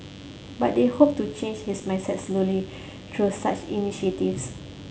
but they hope to change his mindset slowly through such initiatives